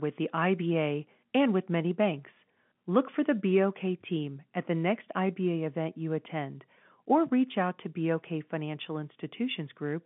with the IBA and with many banks. Look for the BOK team at the next IBA event you attend or reach out to BOK Financial Institutions Group